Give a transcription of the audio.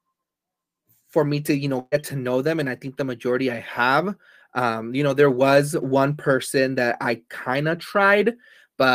for me to, you know, get to know them. And I think the majority I have. Um, you know, there was one person that I kind of tried, but